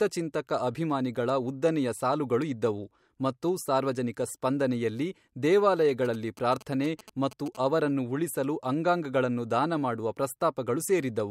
ಹಿತಚಿಂತಕ ಅಭಿಮಾನಿಗಳ ಉದ್ದನೆಯ ಸಾಲುಗಳು ಇದ್ದವು ಮತ್ತು ಸಾರ್ವಜನಿಕ ಸ್ಪಂದನೆಯಲ್ಲಿ ದೇವಾಲಯಗಳಲ್ಲಿ ಪ್ರಾರ್ಥನೆ ಮತ್ತು ಅವರನ್ನು ಉಳಿಸಲು ಅಂಗಾಂಗಗಳನ್ನು ದಾನ ಮಾಡುವ ಪ್ರಸ್ತಾಪಗಳು ಸೇರಿದ್ದವು.